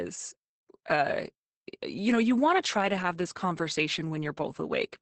is, uh, you know, you want to try to have this conversation when you're both awake